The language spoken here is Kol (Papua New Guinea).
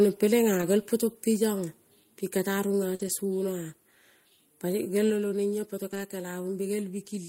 neng pelengea gel potompe iongea ping ke tea rongea tesonea. Pa gel oloneng iong poto kai kelabumbe gel bikel